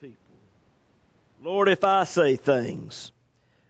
people. Lord, if I say things,